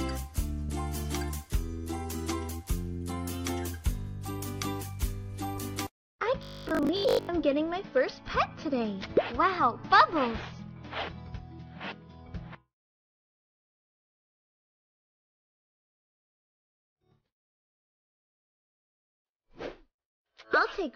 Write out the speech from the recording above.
believe I'm getting my first pet today. Wow, Bubbles! I'll take